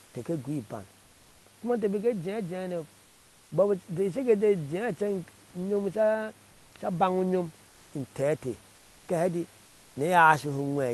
inteeke gui iban kuma bike jiya jiya hane uyom sa bagui uyom inte ete ka hee eti nee ashiye uwer